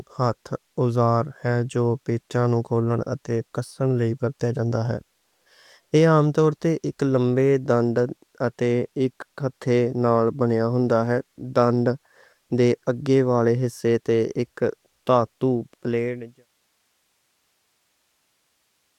والا اوزار ہے جو پیچاں کھولن اتے کسّن لئی ورتیا جاندا ہے۔ ایہ عام طور تے اک لمے ڈنڈ اتے اک ہتھے نال بنیا ہوندا ہے۔ ڈنڈ دے اگے والے حصے تے اک بلیڈ ہوندا ہے جو وکھ وکھ